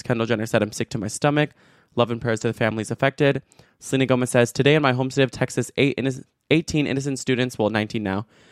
Kendall Jenner said, I'm sick to my stomach. Love and prayers to the families affected. Selena Gomez says, Today in my home state of Texas, eight innocent, 18 innocent students, well, 19 now,